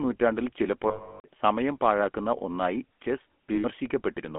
നൂറ്റാണ്ടിൽ ചിലപ്പോഴൊക്കെ സമയം പാഴാക്കുന്ന ഒന്നായി ചെസ്സ് വിമർശിക്കപ്പെട്ടിരുന്നു.